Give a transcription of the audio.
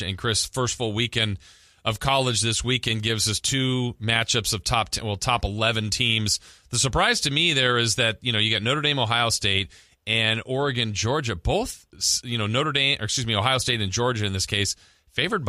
And Chris, first full weekend of college this weekend gives us two matchups of top 10, well, top 11 teams. The surprise to me there is that, you know, you got Notre Dame, Ohio State, and Oregon, Georgia. Both, you know, Notre Dame, excuse me, Ohio State and Georgia in this case, favored